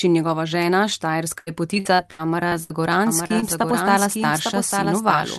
in njegova žena, štajerska lepotica Tamara Zagoranski, sta postala starša sinu Valu.